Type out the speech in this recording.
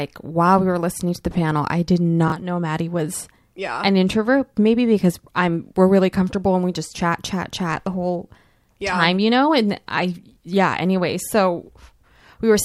like while we were listening to the panel. I did not know Maddy was yeah. an introvert, maybe because I'm we're really comfortable and we just chat, chat, chat the whole yeah. time, you know? And I yeah, anyway, so we were